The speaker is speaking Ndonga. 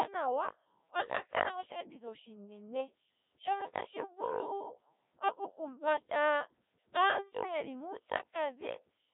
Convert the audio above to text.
nawa onda hala osheenditho oshinene sho tashi vulu oku humbata aantu yeli muupyakadhi.